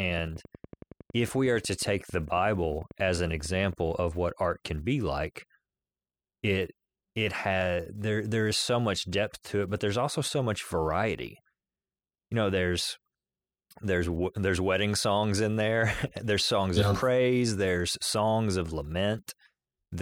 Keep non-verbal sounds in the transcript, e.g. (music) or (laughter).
And if we are to take the Bible as an example of what art can be like, it it had there there is so much depth to it, but there's also so much variety. You know, there's there's there's wedding songs in there. (laughs) there's songs yeah. of praise. There's songs of lament.